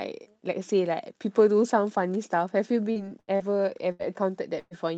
like let's say like people do some funny stuff have you been ever ever encountered that before in